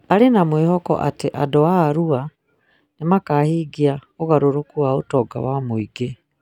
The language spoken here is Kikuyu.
Aarĩ na mwĩhoko atĩ andũ a Arua nĩ makaahingia ũgarũrũku wa ũtonga wa mũingĩ